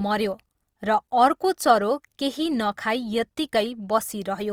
मऱ्यो र अर्को चरो केही नखाई यतिकै बसिरह्यो।